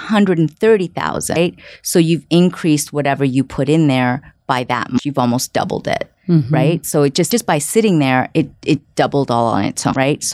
130,000, right? So you've increased whatever you put in there by that You've almost doubled it. Mm-hmm. right so it just just by sitting there it it doubled all on its own right so